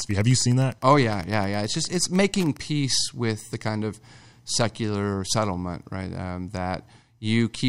Have you seen that? Oh yeah, yeah, yeah. It's just it's making peace with the kind of secular settlement, right? Um, that you keep